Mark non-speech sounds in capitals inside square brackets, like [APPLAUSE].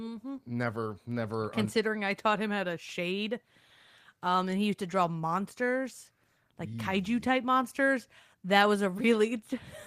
Mm-hmm. Never, never. un- Considering I taught him how to shade, um, and he used to draw monsters, like kaiju type monsters. That was a really [LAUGHS]